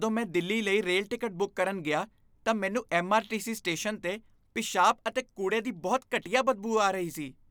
ਮੈਂ ਦਿੱਲੀ ਲਈ rail ticket book ਕਰਨ ਗਿਆ ਤਾਂ ਮੈਨੂੰ ਐੱਮ.ਆਰ.ਟੀ.ਐੱਸ. ਸਟੇਸ਼ਨ 'ਤੇ ਪਿਸ਼ਾਬ ਅਤੇ ਕੂੜੇ ਦੀ ਬਹੁਤ ਘਟੀਆ ਬਦਬੂ ਆ ਰਹੀ ਸੀ।